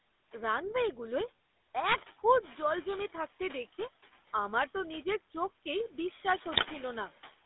রানওয়েগুলোয় এক ফুট জল জমে থাকতে দেখে আমার তো নিজের চোখকেই বিশ্বাস হচ্ছিল না!